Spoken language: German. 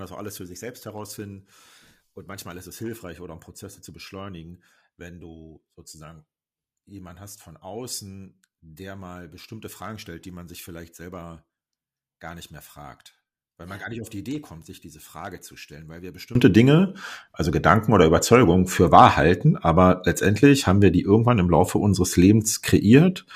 das auch alles für sich selbst herausfinden. Und manchmal ist es hilfreich oder um Prozesse zu beschleunigen, wenn du sozusagen jemanden hast von außen, der mal bestimmte Fragen stellt, die man sich vielleicht selber gar nicht mehr fragt. Weil man gar nicht auf die Idee kommt, sich diese Frage zu stellen, weil wir bestimmte Dinge also Gedanken oder Überzeugungen für wahr halten, aber letztendlich haben wir die irgendwann im Laufe unseres Lebens kreiert,